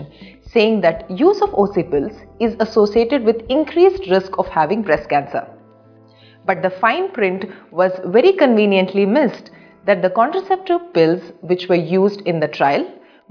saying that use of OC pills is associated with increased risk of having breast cancer. But the fine print was very conveniently missed that the contraceptive pills which were used in the trial